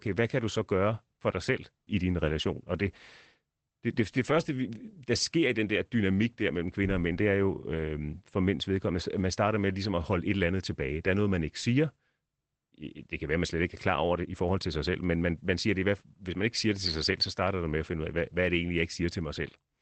okay, hvad kan du så gøre for dig selv i din relation? Og det, det, det, det første, der sker i den der dynamik der mellem kvinder og mænd, det er jo øh, for mænds vedkommende, at man starter med ligesom at holde et eller andet tilbage. Der er noget, man ikke siger. Det kan være, at man slet ikke er klar over det i forhold til sig selv, men man, man siger det, hvad, hvis man ikke siger det til sig selv, så starter det med at finde ud af, hvad, hvad er det egentlig, jeg ikke siger til mig selv?